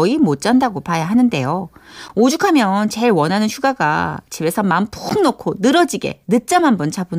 못 잔다고 봐야 하는데요. 오죽하면 제일 원하는 휴가가 집에서 마음 푹 놓고 늘어지게 늦잠 한번 자보는